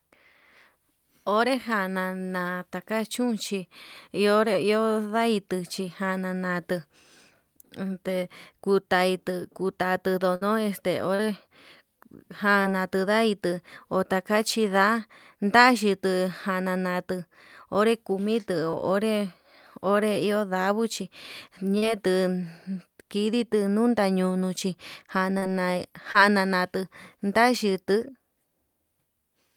Onre janana taka chunchi ionré iho ndau tuchí, jana natuu unte kuataitu kutai tatu ndonoex tuu onré jana tundaitu onra kachi nda'a, ndachitu jana natu onrékumitu onré, iho onré iho ndavuchí ñetuu kidii tuu nunta ñunuu chí jananai, jananau na'a yutu.